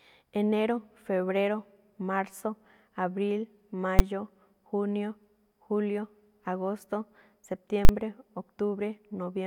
Enero, febrero, marzo, abril, mayo junio, julio, agosto, septiembre, octubre, noviembre,